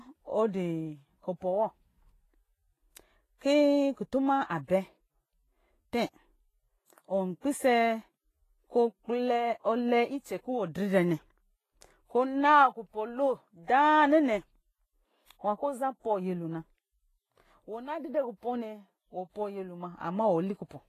ɔdɔ kupɔ wɔ kɔ kutuma abɛ tɛ ɔnpise kɔ ɔlɛ icɛn kɔ wɔ didrɛ nɛ kɔ ɔnaa kupɔ lo daaninɛ nwa kɔ ɔza pɔɔ nyɛ lo na wɔna didrɛ kupɔ nɛ wɔpɔɔ nyɛlo muna ama wɔli kupɔ,